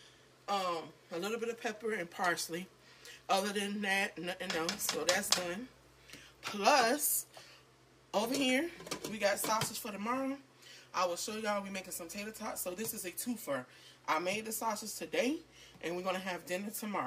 um, a little bit of pepper and parsley. Other than that, nothing else. So that's done. Plus, over here, we got sausage for tomorrow. I will show y'all we making some tater tots. So this is a twofer. I made the sausage today, and we're going to have dinner tomorrow.